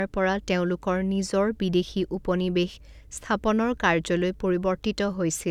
পৰা তেওঁলোকৰ নিজৰ বিদেশী উপনিৱেশ স্থাপনৰ কাৰ্যলৈ পৰিৱৰ্তিত হৈছিল।